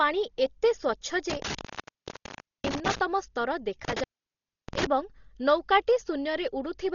ପାଣି ଏତେ ସ୍ୱଚ୍ଛ ନିମ୍ନତମ ସ୍ତର ଏବଂ ନୌକାଟି ଶୂନ୍ୟରେ ଉଡ଼ୁଥିବା